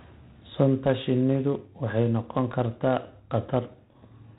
Sunta shinnidu waxay noqon kartaa khatar.